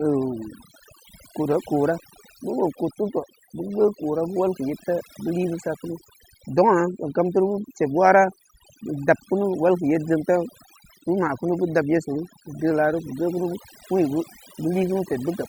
koda kora beu bob kodsen kou beu geu kora beu wal keuu yidta beu li beu sa ku dong’a zong kam turu geu beu seb wara beu deb kunu beu wal keu yed jemta beu jeb kunu beu wal keu yed jemta beu ma kunu beu dab yeriru beu de laru beu geu kunu ‘uuyi geu beu de laru beu geu kunu ‘uyi geu beu likunu ped beu gab